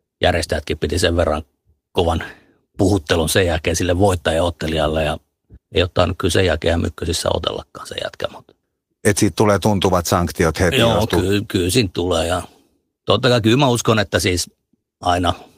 järjestäjätkin piti sen verran kovan puhuttelun sen jälkeen sille voittajaottelijalle ja ei ottanut kyllä sen jälkeen mykkösissä otellakaan se jätkä. Mutta. Et siitä tulee tuntuvat sanktiot heti? Joo, jostu... kyllä, kyllä siinä tulee ja totta kai kyllä mä uskon, että siis aina